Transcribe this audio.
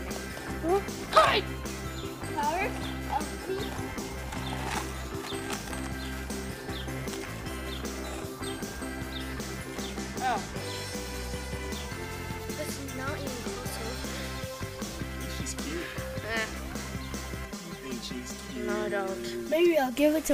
man. Oh. Hi. Power of the. Oh. No, I don't. Maybe I'll give it to